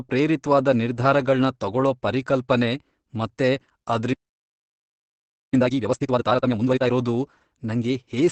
ಪ್ರೇರಿತ್ವಾದ ನಿರ್ಧಾರಗಳ್ನ ತಗೊಳೋ ಪರಿಕಲ್ಪನೆ, ಮತ್ತೆ ಅದ್ರಿಂದಾಗಿ ವ್ಯವಸ್ಥಿತ್ವಾದ್ ತಾರತಮ್ಯ ಮುಂದ್ವರೀತಾ ಇರೋದು ನಂಗೆ